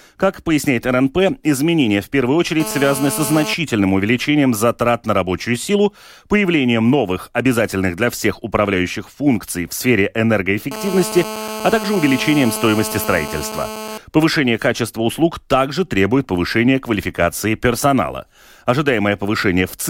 Как поясняет РНП, изменения в первую очередь связаны со значительным увеличением затрат на рабочую силу, появлением новых, обязательных для всех управляющих функций в сфере энергоэффективности, а также увеличением стоимости строительства. Повышение качества услуг также требует повышения квалификации персонала. Ожидаемое повышение в